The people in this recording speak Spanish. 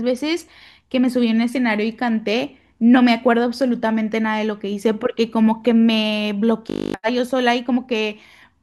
veces que me subí a un escenario y canté, no me acuerdo absolutamente nada de lo que hice porque como que me bloqueaba yo sola y como que